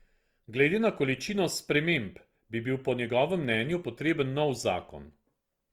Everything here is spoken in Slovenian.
Glede na količino sprememb bi bil po njegovem mnenju potreben nov zakon.